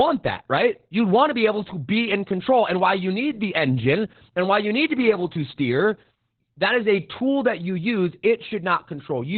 want that, right? You'd want to be able to be in control. And why you need the engine and why you need to be able to steer, that is a tool that you use. It should not control